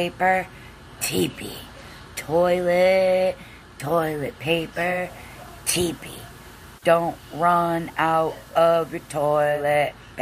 paper, teepee. Toilet, toilet paper, teepee. Don't run out of your toilet